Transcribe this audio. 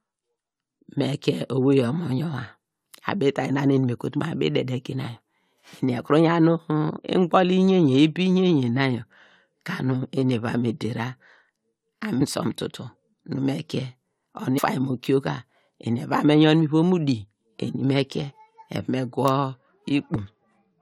me kie owei yor mo yunwa, abitainy na nu eru me kotu ma mu abi idede gina yor eni ekuru yan ingboli nyenye ibi nyenye na yor ka nu eni eva me dera anun usom tutu nu eni me kie onu ifainy mo kio ka eni eva me yon ivom udi eni me kie evon me gwo ikpom.